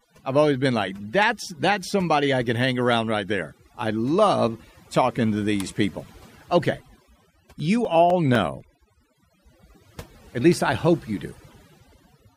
I've always been like, that's, that's somebody I can hang around right there. I love talking to these people. Okay. You all know at least I hope you do,